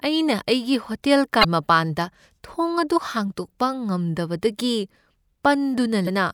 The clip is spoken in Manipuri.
ꯑꯩꯅ ꯑꯩꯒꯤ ꯍꯣꯇꯦꯜ ꯃꯄꯥꯟꯗ ꯊꯣꯡ ꯑꯗꯨ ꯍꯥꯡꯗꯣꯛꯄ ꯉꯝꯗꯕꯗꯒꯤ ꯄꯟꯗꯨꯅ ꯂꯩꯕꯅ